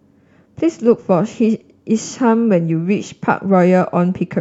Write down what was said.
please look for Isham when you reach Park Royal On Pickering